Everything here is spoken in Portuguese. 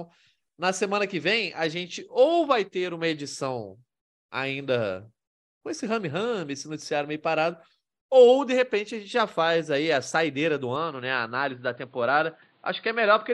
na semana que vem, a gente ou vai ter uma edição ainda com esse rame-rame, esse noticiário meio parado, ou de repente a gente já faz aí a saideira do ano, né? A análise da temporada. Acho que é melhor porque